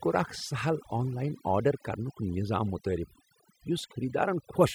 کوٚر اکھ سہل آن لاین آرڈر کرنک نظام متعارف یس خریدارن خۄش